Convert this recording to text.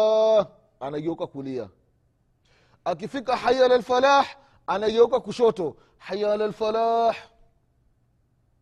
sala anageuka kulia akifika haya ala lfalah anageuka kushoto haya ala lfalah